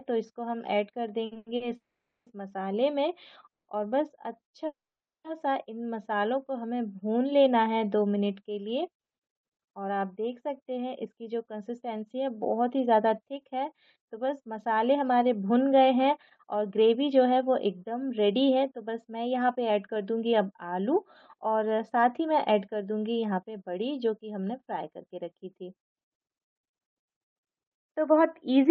तो इसको हम ऐड कर देंगे इस मसाले में और बस अच्छा सा इन मसालों को हमें भून लेना है दो मिनट के लिए और आप देख सकते हैं इसकी जो कंसिस्टेंसी है बहुत ही ज़्यादा थिक है तो बस मसाले हमारे भुन गए हैं और ग्रेवी जो है वो एकदम रेडी है तो बस मैं यहाँ पे ऐड कर दूँगी अब आलू और साथ ही मैं ऐड कर दूँगी यहाँ पे बड़ी जो कि हमने फ्राई करके रखी थी तो बहुत इजी